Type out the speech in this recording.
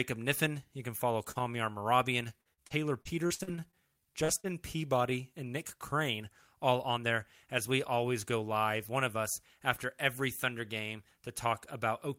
Jacob Niffin. You can follow Kamiar Morabian, Tayler Peterson, Justin Peabody, and Nick Crane all on there as we always go live, one of us, after every Thunder game to talk about